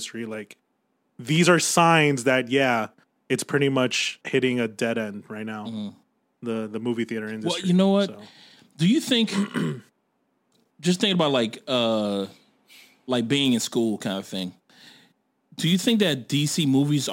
industry. Like, these are signs that yeah, it's pretty much hitting a dead end right now. Mm. The the movie theater industry. Well, you know what? So. Do you think? just think about like uh like being in school kind of thing. Do you think that DC movies